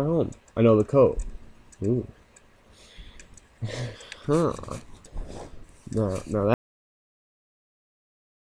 home? I know the code. Ooh. huh. No, no, that,